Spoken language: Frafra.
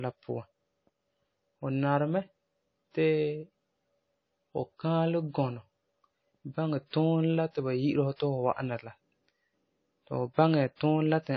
la puan, fu nari mɛ ti fu kaalɛ gɔnɔ baŋɛ tuunɛ la ti ba yi'ira fu ti fu wa'am la, ti fu baŋɛ tuunɛ la tugum